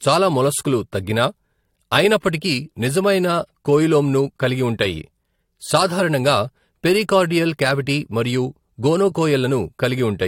చాలా మొలస్క్లు తగ్గిన, అయినప్పటికీ నిజమైన కోయిలోమ్ను కలిగి ఉంటాయి, సాధారణంగా పెరికార్డియల్ కేవిటీ మరియు గోనోకోయెల్లను కలిగి ఉంటాయి.